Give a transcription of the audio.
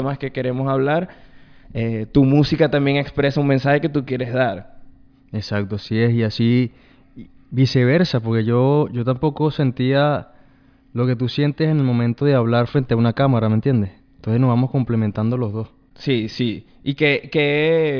que queremos hablar, eh, tu música también expresa un mensaje que tú quieres dar. Exacto, sí es, y así viceversa, porque yo, yo tampoco sentía lo que tú sientes en el momento de hablar frente a una cámara, ¿me entiendes? Entonces nos vamos complementando los dos. Sí, sí. ¿Y qué,